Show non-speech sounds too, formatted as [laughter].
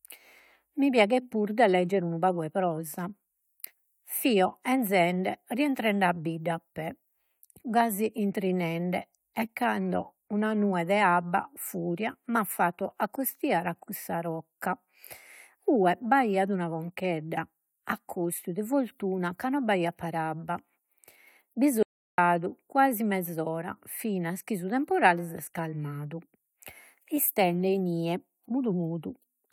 Mi piaghet puru de leggere unu pagu 'e prosa. Fio 'enzende, rientrende a bidda a pè, [hesitation] intrinende, a cando una nue de abba furia m'at fattu accostiare a cussa rocca, 'ue b'aiat una conchedda, accostiu de fortuna ca no b'aiat parabba. Bi so istadu quasi mesora finas chi su temporale s'est calmadu. Istende inie, mudu mudu,